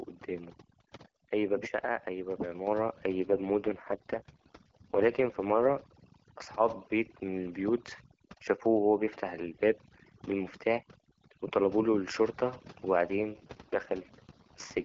قدامه أي باب شقة أي باب عمارة أي باب مدن حتى ولكن في مرة أصحاب بيت من البيوت شافوه وهو بيفتح الباب بالمفتاح وطلبوله الشرطة وبعدين دخل السجن.